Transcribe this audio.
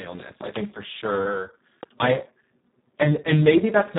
maleness. I think for sure I and and maybe that's